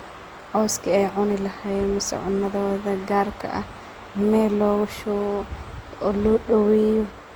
cooska aay cuni lahayeen misa cunodhodha gaarka aah meel loogoshuwo oo loo daweyo